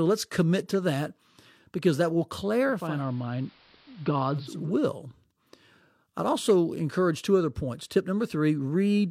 let's commit to that because that will clarify in our mind God's will. I'd also encourage two other points. Tip number three read